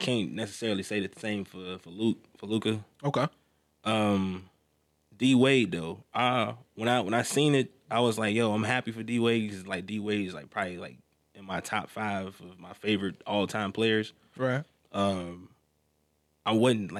can't necessarily say the same for for Luke for Luka. Okay. Um, D Wade though, I when I when I seen it, I was like, yo, I'm happy for D Wade. Cause like D Wade is like probably like in my top five of my favorite all time players. Right. Um, I wasn't